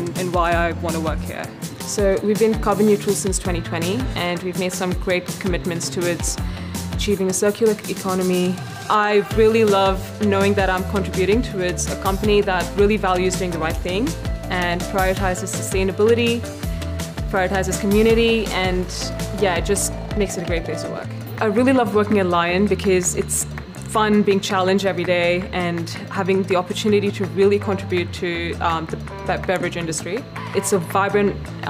in why I want to work here. So we've been carbon neutral since 2020 and we've made some great commitments towards achieving a circular economy, I really love knowing that I'm contributing towards a company that really values doing the right thing and prioritizes sustainability, prioritizes community, and yeah, it just makes it a great place to work. I really love working at Lion because it's fun being challenged every day and having the opportunity to really contribute to um, the beverage industry. It's a vibrant